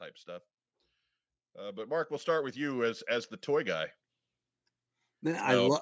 type stuff. Uh, but Mark, we'll start with you as as the toy guy. Now, I lo-